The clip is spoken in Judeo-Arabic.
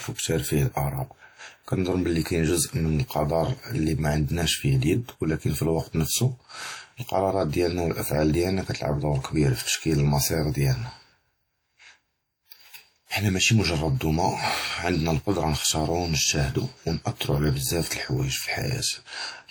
מֻכְתַלְפִּיף פִيه אֻלְרָאִי, כּנְצַנּ בְּלִי כָּאן חֵ'זְء מִן הַקַּדַר לִי מַעַנְדְנָאש פִּיה הַיַּד וְלָקִין פִי הַוַקְת נְפְסוּ, הַקְּרָארَאת דִיָּאלְנָא וְהַאֻפְעַל דִיָּאלְנָא כִּתְלַעַב דּוּר קְבִיר פִי תַּשְקִיל הַמַּסִּיר דִיָּאלְנָא, חְנַא מַאשִי מְגַ'רּ דֻּמַּא, עַנְדְנָא הַקְּדְרָה נְחַתַּר וְנִשְהַדוּ וְנְאַתִּירוּ עַל בְּזַבַּא דִלְחַוַאיְח פִי הַחַיַּאת,